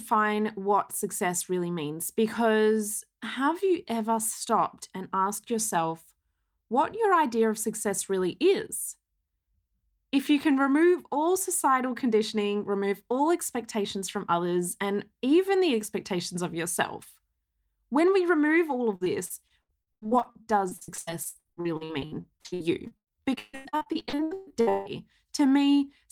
define what success really means because have you ever stopped and asked yourself what your idea of success really is? If you can remove all societal conditioning, remove all expectations from others, and even the expectations of yourself, when we remove all of this, what does success really mean to you? Because at the end of the day, to me,